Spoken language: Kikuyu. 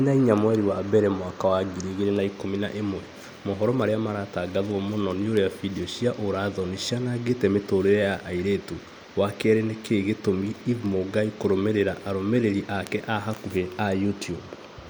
na inya mweri wa mbere mwaka wa ngiri igĩrĩ na ikũmi na ĩmwe mohoro marĩa maratangatwo mũno ni ũrĩa findio cia ũũra-thoni cianangĩte mĩtũrĩre ya airĩtu wa kerĩ nĩkĩĩ gĩtũmaga eve mũngai kũrũmĩrĩra arũmĩrĩri ake a hakuhi a YouTUBE